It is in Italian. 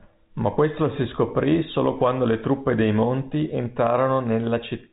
Ma questo lo si scoprì solo quando le truppe dei Monti entrarono nella città.